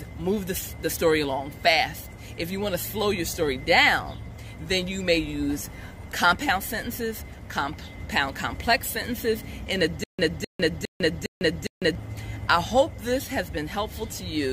move the, the story along fast. If you want to slow your story down, then you may use compound sentences, compound complex sentences, in addition I hope this has been helpful to you